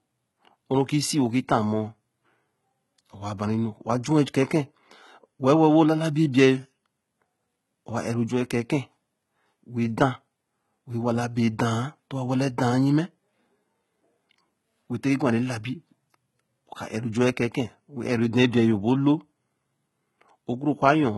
ho ru ki si wen ki tāa ninoō, owa bare nu, owa j̄u wen e ka eke, wel-wel wo lalabi ebei yoo, wa j̄u wa eka eke, wa la be e-ta-an, to wawa wala ta-an lyine, wen te ki gwa ru labii, ō ka ēar ru j̄u w e eka eke, wen ēar ru ta-an ebei yoo po lor, oguru ku